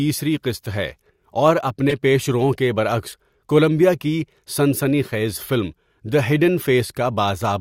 تیسری قسط ہے اور اپنے پیشروؤں کے برعکس، کولمبیا کی سنسنی خیز فلم دی ہیڈن فیس کا باضابطہ